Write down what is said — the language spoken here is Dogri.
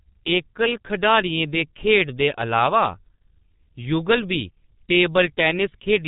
एकल खढारियें दे खेढ दे अलावा युगल बी टेबल टेनिस खेढी